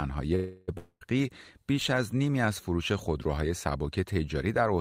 ونهای برقی بیش از نیمی از فروش خودروهای سبک تجاری در